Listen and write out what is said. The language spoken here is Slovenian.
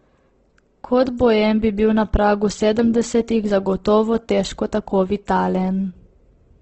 Kot boem bi bil na pragu sedemdesetih zagotovo težko tako vitalen.